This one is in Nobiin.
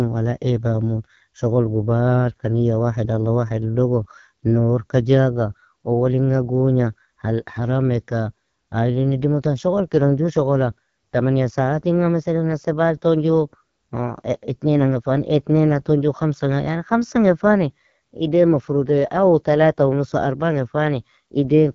wala eabaaimu. Shogol gubaalka نية واحد, الله واحد logo, norka jaga, owalinga gogna, hal harameka ailin idimutan, shogolk iron ju shogola, تمنية ساعات inga masalana, sebal ton juu etnainanga fany, etnaina ton juu khamsanga, yan khamsanga fany, idain mafrude, او تلاتة ونص arbange fany, idain